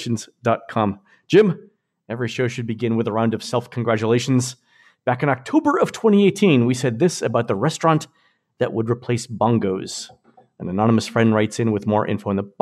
StorybookDestinations.com. Jim, every show should begin with a round of self-congratulations. Back in October of 2018, we said this about the restaurant that would replace bongos. An anonymous friend writes in with more info on the